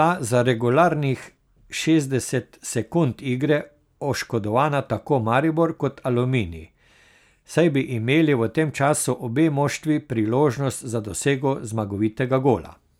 za regularnih šestdeset sekund igre oškodovana tako Maribor kot Aluminij, saj bi imeli v tem času obe moštvi priložnost za dosego zmagovitega gola.